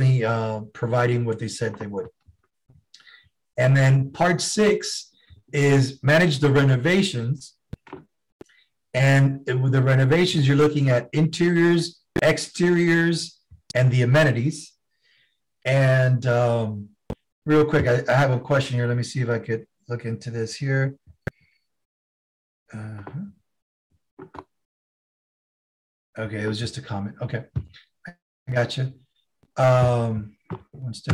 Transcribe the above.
uh, providing what they said they would. And then part six is manage the renovations. And with the renovations, you're looking at interiors, exteriors, and the amenities. And um, real quick, I, I, have a question here. Let me see if I could look into this here. Uh -huh. Okay, it was just a comment. Okay, I gotcha. Um, one step